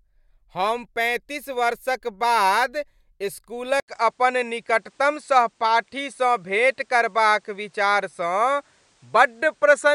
हम पैंतीस वर्षक बाद इस्कूलक अपन निकटतम सहपाठीसँ भेँट करबाक विचारसँ बड्ड प्रसन्न